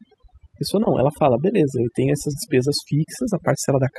A pessoa não, ela fala, beleza, eu tenho essas despesas fixas, a parcela da